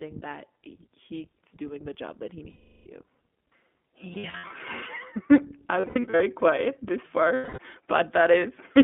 that he's doing the job that he needs do yeah. I've been very quiet this far, but that is